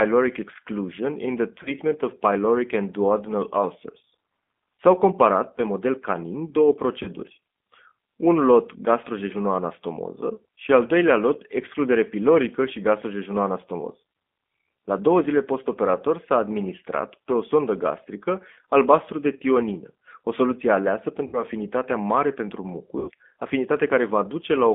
Pyloric Exclusion in the Treatment of Pyloric and Duodenal Ulcers. S-au comparat pe model canin două proceduri un lot gastrojejuno-anastomoză și al doilea lot excludere pilorică și gastrojejuno-anastomoză. La două zile postoperator s-a administrat, pe o sondă gastrică, albastru de tionină, o soluție aleasă pentru afinitatea mare pentru mucus, afinitate care va duce la o